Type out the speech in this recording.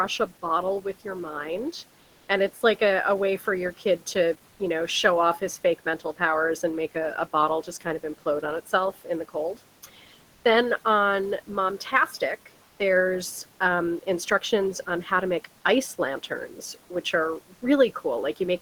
a bottle with your mind and it's like a, a way for your kid to you know show off his fake mental powers and make a, a bottle just kind of implode on itself in the cold then on Momtastic, there's um, instructions on how to make ice lanterns, which are really cool. Like you make